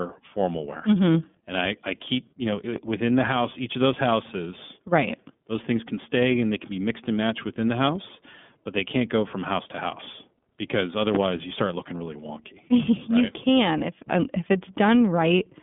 formal wear. Mm-hmm. And I, I keep, you know, within the house, each of those houses. Right. Those things can stay and they can be mixed and matched within the house, but they can't go from house to house because otherwise you start looking really wonky. Right? you can. If, um, if it's done right,